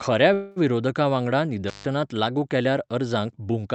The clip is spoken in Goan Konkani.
खऱ्या विरोधकांवांगडा निदर्शनांत लागू केल्यार अर्जांक बुंकाई